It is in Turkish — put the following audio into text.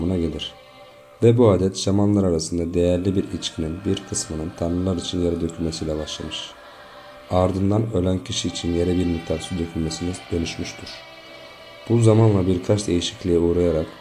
gelir. Ve bu adet şamanlar arasında değerli bir içkinin bir kısmının tanrılar için yere dökülmesiyle başlamış. Ardından ölen kişi için yere bir miktar su dökülmesine dönüşmüştür. Bu zamanla birkaç değişikliğe uğrayarak